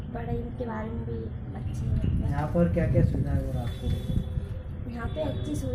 पढ़ाई के बारे में भी अच्छी यहाँ पर क्या क्या सुविधा है और आपको यहाँ पे अच्छी सुविधा